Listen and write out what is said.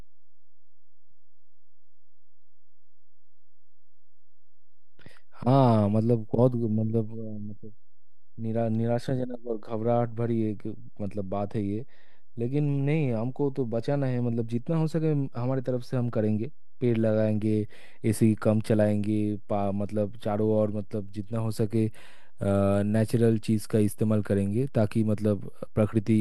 हाँ मतलब बहुत मतलब अ, मतलब निरा निराशाजनक और घबराहट भरी एक मतलब बात है ये लेकिन नहीं हमको तो बचाना है मतलब जितना हो सके हम- हमारी तरफ से हम करेंगे पेड़ लगाएंगे एसी कम चलाएंगे पा मतलब चारों ओर मतलब जितना हो सके नेचुरल चीज़ का इस्तेमाल करेंगे ताकि मतलब प्रकृति